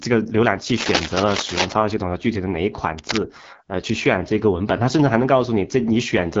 这个浏览器选择了使用操作系统的具体的哪一款字，呃，去渲染这个文本。它甚至还能告诉你，这你选择